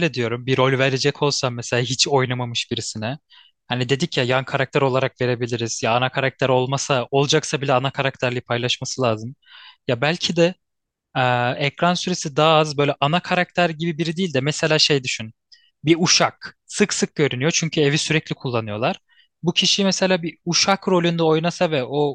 diyorum bir rol verecek olsam mesela hiç oynamamış birisine hani dedik ya yan karakter olarak verebiliriz ya ana karakter olmasa olacaksa bile ana karakterliği paylaşması lazım. Ya belki de Ee, ekran süresi daha az böyle ana karakter gibi biri değil de mesela şey düşün. Bir uşak sık sık görünüyor çünkü evi sürekli kullanıyorlar. Bu kişi mesela bir uşak rolünde oynasa ve o